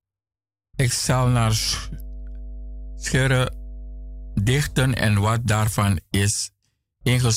ik zal naar scheren dichten en wat daarvan is ingestort